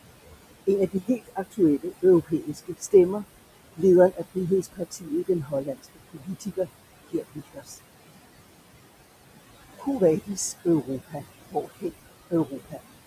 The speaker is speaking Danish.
En af de helt aktuelle europæiske stemmer, lederen af Frihedspartiet, den hollandske politiker Gert Wilders. Kuwaitis Europa. Hvorhen Europa?